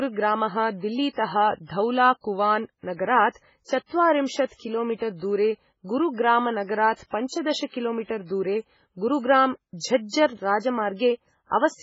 ग्रामः दिल्लीतः धौला कुवान् नगरात् चत्वारिंशत् कि.मी.दूरे गुरुग्रामनगरात् पञ्चदश कि.मी.दूरे गुरुग्राम झज्जर राजमार्गे